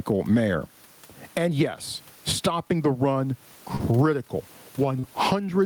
Mayer. And yes, stopping the run, critical.